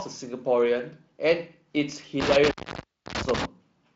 Singaporean and it's